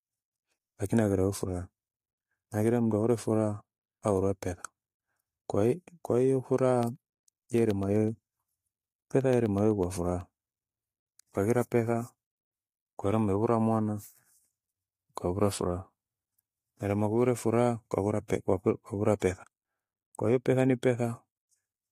lakini haghire wofuraha, haghire mndu haure furaha haurwe petha. Kwai- kwai furaha hierima hee petha iherima hee kwafuraha kwaghira petha, kwaghira mvemura mwana khoghire furaha. Harima gwire furaha kwaghola- pe- kwake kwaghora petha. Kwahiyo petha ni petha,